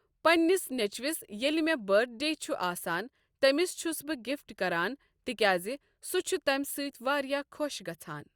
پننِس نچۍوِس ییٚلہِ مےٚ بٔرتھ ڈے چھُ آسان تٔمِس چھس بہٕ گفٹ کران تِکیاز سُہ چھُ تمہِ سۭتۍ واریاہ خۄش گژھان۔